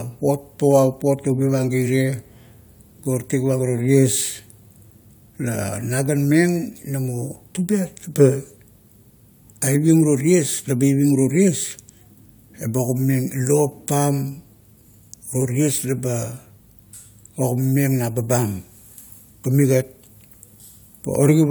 pava papot la ubivang ga irie, ga oritigivang uro ties, la naganmeng namo, tubiat ba aiveng uroties iving uro ties. Eba ogimameng lop pam, o ties laba ogima-meng na babam. Ga migat. Origivang